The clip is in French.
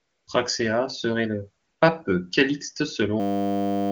Praxéas serait le pape Calixte selon allemand